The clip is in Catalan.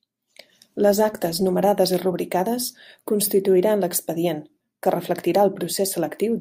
Les actes numerades i rubricades constituiran l'expedient, que reflectirà el procés selectiu